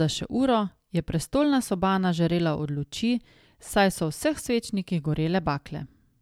še uro, je prestolna sobana žarela od luči, saj so v vseh svečnikih gorele bakle.